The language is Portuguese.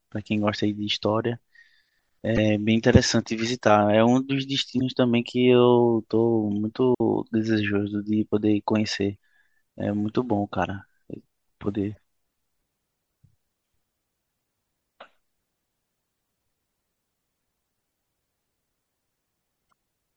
para quem gosta aí de história, é bem interessante visitar. É um dos destinos também que eu tô muito desejoso de poder conhecer. É muito bom, cara, poder.